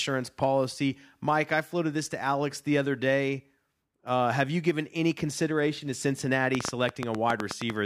insurance policy. Mike, I floated this to Alex the other day. Uh, have you given any consideration to Cincinnati selecting a wide receiver